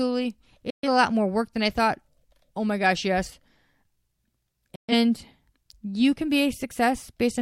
Absolutely. Is a lot more work than I thought? Oh my gosh, yes. And you can be a success based on